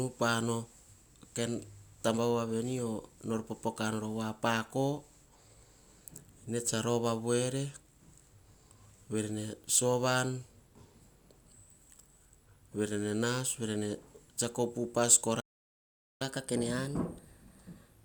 pa an o kain taba vi nor popoka nor o vuapako, eng tsa rova voere. Verene sovan verene nas. Verene tsiako upas koraka kene an an.